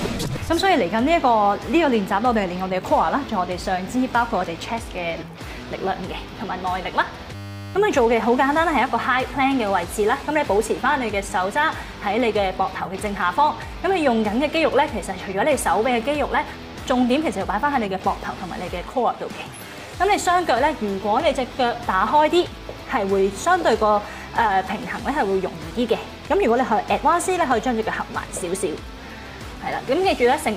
所以嚟緊呢一個呢個練習，我哋練我哋嘅 core 啦，仲有我哋上肢，包括我哋 chest 嘅力量嘅，同埋耐力啦。咁你做嘅好簡單，係一個 high plank 嘅位置啦。咁你保持翻你嘅手揸喺你嘅膊頭嘅正下方。咁你用緊嘅肌肉咧，其實除咗你手臂嘅肌肉咧，重點其實擺翻喺你嘅膊頭同埋你嘅 core 度嘅。咁你雙腳咧，如果你只腳打開啲，係會相對個誒平衡咧係會容易啲嘅。咁如果你去 a t v a c 咧，可以將隻腳合埋少少。系啦，咁记住咧，成